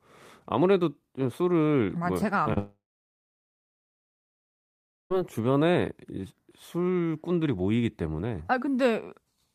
아무래도 술을 마, 아, 뭐, 제가 안 네, 주변에 술꾼들이 모이기 때문에. 아 근데